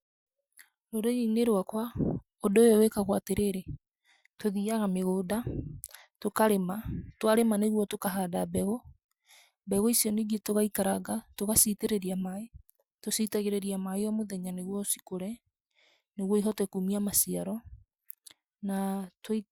Rũrĩrĩ-inĩ rwakwa ũndũ ũyũ wĩkagwo atĩ rĩrĩ, tũthiaga mĩgũnda tũkarĩma. Twarĩma nĩguo tũkahanda mbegũ. Mbegũ icio ningĩ tũgaikaranga, tũgaciitĩrĩria maaĩ. Tũciitagĩrĩria maaĩ o mũthenya nĩguo cikũre, nĩguo ihote kuumia maciaro. Na